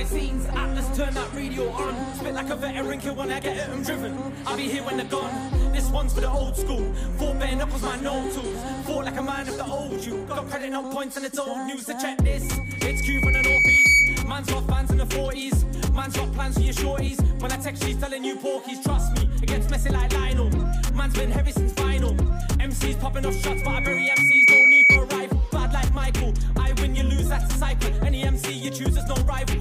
scenes. Atlas, turn that radio on. Spit like a veteran, kill when I get it, I'm driven. I'll be here when they're gone. This one's for the old school. Four bare knuckles, my no tools. Fought like a man of the old you. Got credit, no points, and it's old news. to check this. It's Q from the northeast. Man's got fans in the 40s, man's got plans for your shorties. When I text, she's telling you porkies, trust me, it gets messy like Lionel. Man's been heavy since vinyl. MC's popping off shots, but I bury MCs, no need for a rifle. Bad like Michael, I win, you lose, that's a cycle. Any MC you choose, there's no rival.